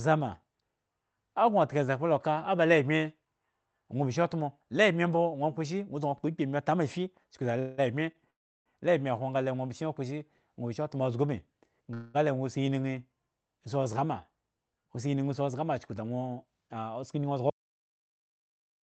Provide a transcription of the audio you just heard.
abza m o go tka sekhpa lo oka ala le imye nwo bishin tmole bmye mbo nwo kpo ishi nwo sukun kpo ikpi ami tamafi chuku da le tmye le imye khwo bga nwo bighin kposhi nwo bishin tmo zga ubmi nga le nwo si inin si zga ma si inin zga ma chuku da nwoo sko inin zga maa